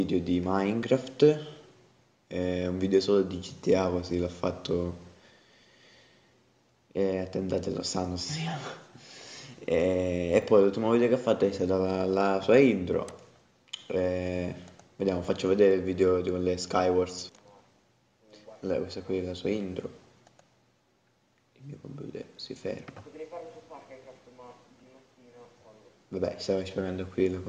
di Minecraft eh, un video solo di GTA così l'ha fatto e Attendate lo sanno si chiama e, e, poi l'ultimo video che ha fatto è stata la, la sua intro eh, vediamo faccio vedere il video di quelle Skywars allora questa qui è la sua intro il mio computer si ferma vabbè stavo esplorando qui le